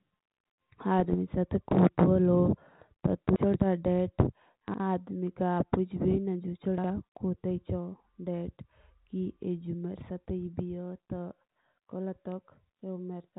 आदमी के साथ कुतो भी होलो तो टुच्चा धेट आदमी का अपुइच भी होइना जुचा कुतेच होन।